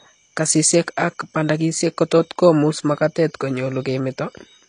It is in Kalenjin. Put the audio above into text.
Kasisiek ak bandagisiek kotot komus makatet konyolu kemeto